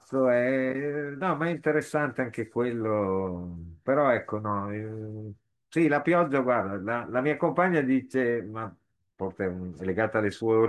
eh, no, ma è interessante anche quello, però ecco, no, eh, sì, la pioggia, guarda, la, la mia compagna dice, ma forse è un- è legata alle sue